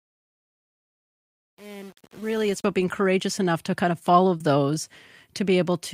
belong to someone else. And really it's about being courageous enough to kind of follow those to be able